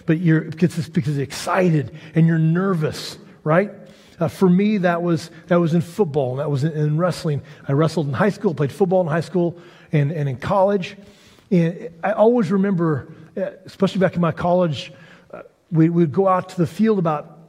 but you're because it's because you're excited and you're nervous right? Uh, for me, that was, that was in football, that was in, in, wrestling. I wrestled in high school, played football in high school and, and in college. And I always remember, uh, especially back in my college, uh, we would go out to the field about,